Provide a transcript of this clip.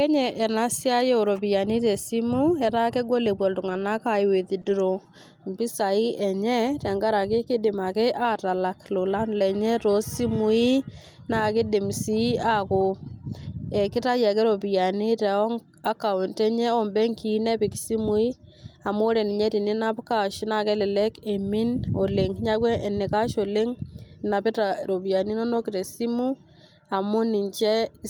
enasiai oropiyiani tesimu, etaa kegol epuo iltung'anak ai withdraw impisai enye, tenkaraki kidim ake atalak ilolan lenye tosimui, na kidim si aku kitayu ake ropiyaiani to akaunt enye obenkii nepik isimui, amu ore ninye teninap cash na kelelek eimin oleng'. Neeku enaikash oleng',inapita iropiyiani inonok tesimu, amu ninche